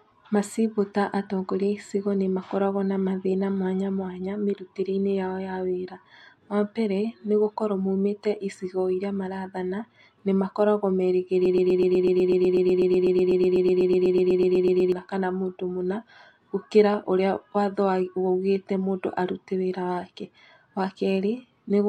Macibũ ta atongoria a icigo nĩ makoragwo na mathĩna mwanya mwanya mĩrutĩre-inĩ yao ya wĩra, wa mbere nĩ gũkoro maumĩte icigo iria marathana, nĩ makoragwo merĩgĩrĩirwo mũna kana oĩ mũndũ mũna, gũkĩra ũríĩ watho ugĩte mũndũ arute wĩra wake. Wa keerĩ nĩ